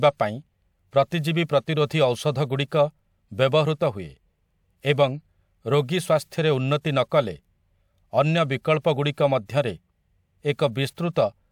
ପାଇଁ ପ୍ରତିଜୀବି ପ୍ରତିରୋଧି ଔଷଧଗୁଡ଼ିକ ବ୍ୟବହୃତ ହୁଏ, ଏବଂ ରୋଗୀ ସ୍ୱାସ୍ଥ୍ୟରେ ଉନ୍ନତି ନକଲେ, ଅନ୍ୟ ବିକଳ୍ପଗୁଡ଼ିକ ମଧ୍ୟରେ ଏକ ବିସ୍ତୃତ